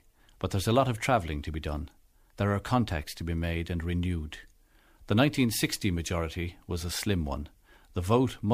but there's a lot of travelling to be done. There are contacts to be made and renewed. The 1960 majority was a slim one, the vote